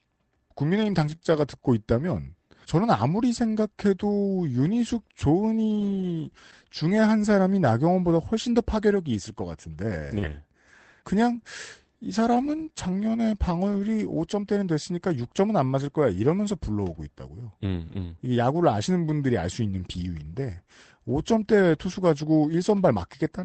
국민의힘 당직자가 듣고 있다면 저는 아무리 생각해도 윤희숙, 조은희 중에 한 사람이 나경원보다 훨씬 더 파괴력이 있을 것 같은데 네. 그냥 이 사람은 작년에 방어율이 5점대는 됐으니까 6점은 안 맞을 거야 이러면서 불러오고 있다고요. 음, 음. 이게 야구를 아시는 분들이 알 수 있는 비유인데 5점대 투수 가지고 1선발 맡기겠다는